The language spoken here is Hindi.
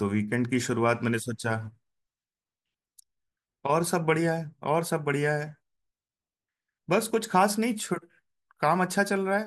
तो वीकेंड की शुरुआत मैंने सोचा और सब बढ़िया है और सब बढ़िया है बस कुछ खास नहीं छुट काम अच्छा चल रहा है